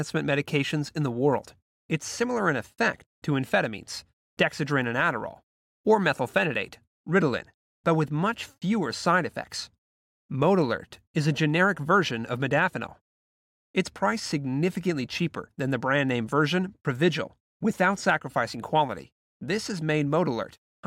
medications in the world. It's similar in effect to amphetamines, dexedrine and Adderall, or methylphenidate, Ritalin, but with much fewer side effects. Modalert is a generic version of modafinil. It's priced significantly cheaper than the brand name version, Provigil, without sacrificing quality. This has made Modalert